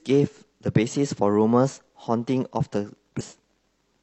gave the basis for rumours haunting of the place